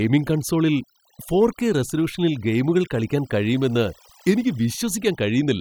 Gaming കൺസോളിൽ four K റെസല്യൂഷനിൽ ഗെയിമുകൾ കളിക്കാൻ കഴിയുമെന്ന് എനിക്ക് വിശ്വസിക്കാൻ കഴിയുന്നില്ല.